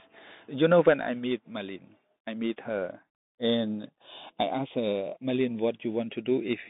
You know, when I meet Malene. I meet her and I asked her, Malene, what you want to do if